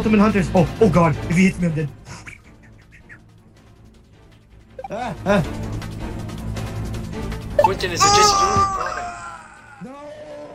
ultimate hunters. Oh, oh god, if he hits me, I'm dead. ah, ah. Quentin, is it just you No!